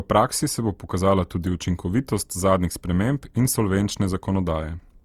praksi se bo pokazala tudi učinkovitost zadnjih sprememb insolvenčne zakonodaje.